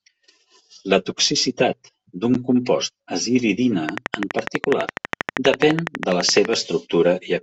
La toxicitat d'un compost aziridina en particular depèn de la seva estructura i